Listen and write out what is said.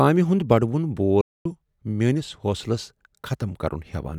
کامہِ ہُند بڈوُن بور میٲنس حوصلس ختم كرُن ہیوان۔